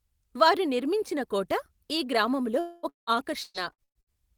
వారు నిర్మించిన కోట ఈ గ్రామములో ఒక ఆకర్షణ.